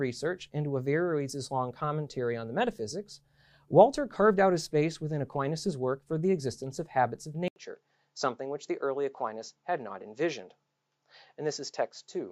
research into Averroes's long commentary on the metaphysics, Walter carved out a space within Aquinas' work for the existence of habits of nature, something which the early Aquinas had not envisioned. And this is text 2.